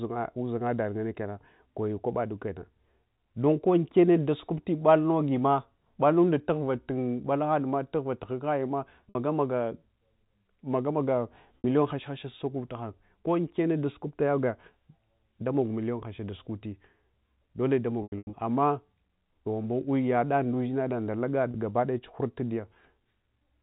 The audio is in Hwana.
uzangha ɗaɗaganne kenna goyub kobaɗɗukena ɗunko unkenne ɗasukur ti mbalno gimma, balunda tuhvatu balahanyenma magamaga million hash hasha sakuta hanye ko unkenne dasukuta yo gina damok million hasha ɗasukuftayi dole amma duhghwanbu yada nɗa usainaɗe nɗa lagahaɗ tsuhur tadiya